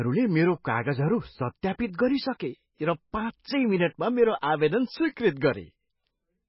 उनीहरूले मेरो कागजहरू सत्यापित गरिसके र पाँचै मिनटमा मेरो आवेदन स्वीकृत गरे!